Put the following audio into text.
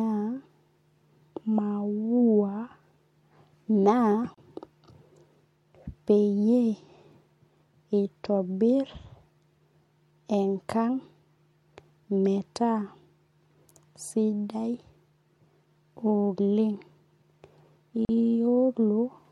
maua naa peyie itobir enkang metaa sidai oleng iyolo